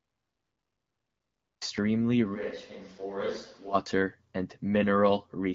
extremely rich in forest, water and mineral